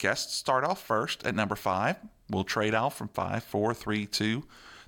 guests start off first at number five. We'll trade off from five, four, three, two.